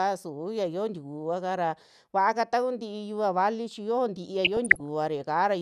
suu ya xio tikuu kuakara, vaaka takun tii yuva vali chi yoo ntiya, yio tikuva yaka ra